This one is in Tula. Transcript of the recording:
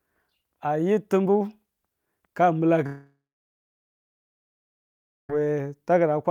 a yi timbu. ka milaku we takada